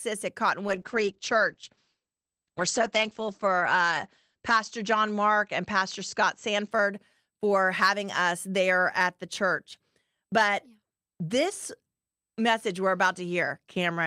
at Cottonwood Creek Church. We're so thankful for uh, Pastor John Mark and Pastor Scott Sanford for having us there at the church. But yeah. this message we're about to hear, Cameron,